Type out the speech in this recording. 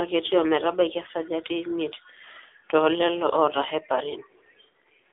ketii ometamaiki esajati emiet tolelo ota heparin.